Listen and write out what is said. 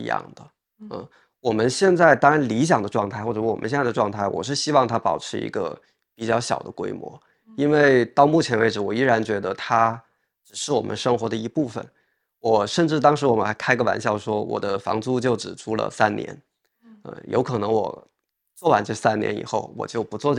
样的。嗯，我们现在当然理想的状态，或者我们现在的状态，我是希望它保持一个比较小的规模，因为到目前为止，我依然觉得它只是我们生活的一部分。我甚至当时我们还开个玩笑说，我的房租就只租了三年，呃，有可能我做完这三年以后，我就不做